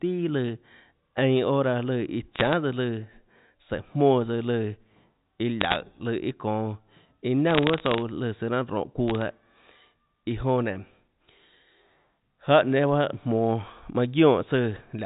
tíã lùã einã hora løã chanà tsøã lùã sùhå jmónã tsøã lùã iã laùhå lùã çonå iâ naunà guiohà tsouã lùã søã raâ tonhå çuuã dehâ iã jon nénå jáhã nénâ bahâ jmonå manè guionè tsùã